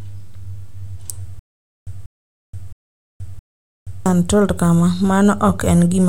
SyriaUntold kama, "Mano ok en gima